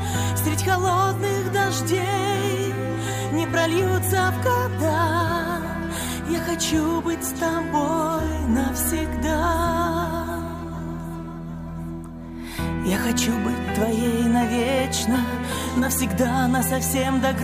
Средь холодных дождей Не прольются в года Я хочу быть с тобой навсегда я хочу быть твоей навечно, навсегда, на совсем до